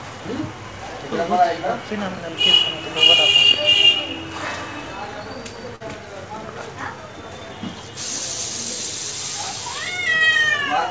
द्यायचा बघा एकदा